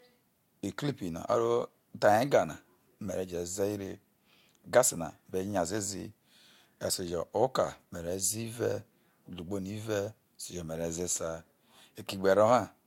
ikilipi no aro thaye ga na mu re je ze ra, egase na be nya ziezi esejo oka me re ze ire ilogbo na ire esejo mere ze esa ekigbero ha